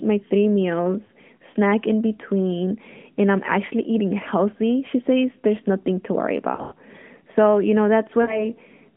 my three meals, snack in between, and I'm actually eating healthy, she says there's nothing to worry about. So, you know, that's what